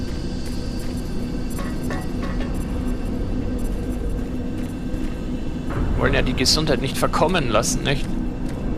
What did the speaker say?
wollen ja die Gesundheit nicht verkommen lassen, nicht?